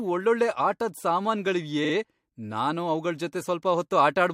ಒಳ್ಳೊಳ್ಳೆ ಆಟದ್ ಸಾಮಾನ್ಗಳಿವ್ಯೇ. ನಾನು ಅವ್ಗಳ್ ಜೊತೆ ಸ್ವಲ್ಪ ಹೊತ್ತು ಆಟಾಡ್ಬೋದ?